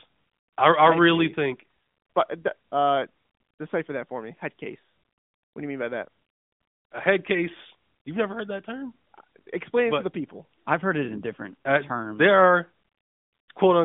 I, I head really case. think. But uh, uh, decipher that for me. Head case. What do you mean by that? A head case. You've never heard that term? Uh, explain but it to the people. I've heard it in different uh, terms. There are quote